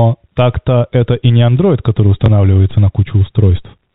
так-то это и не Android, который устанавливается на кучу устройств.